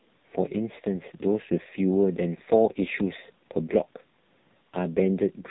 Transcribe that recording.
for instance those with fewer than four issues per block are banded